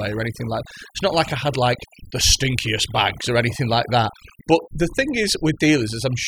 way, or anything like. It's not like I had like the stinkiest bags or anything like that. But the thing is with dealers, as I'm